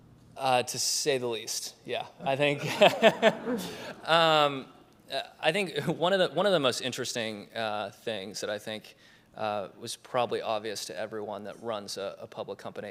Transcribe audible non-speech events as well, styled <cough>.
Uh, to say the least, yeah. I think <laughs> um, I think one of the one of the most interesting uh, things that I think uh, was probably obvious to everyone that runs a, a public company